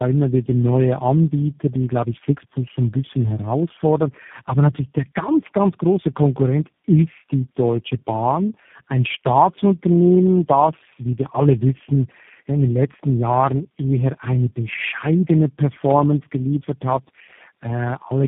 ja immer wieder neue Anbieter, die, glaube ich, Flixbus so ein bisschen herausfordern. Aber natürlich der ganz, ganz große Konkurrent ist die Deutsche Bahn. Ein Staatsunternehmen, das, wie wir alle wissen, in den letzten Jahren eher eine bescheidene Performance geliefert hat. Äh, alle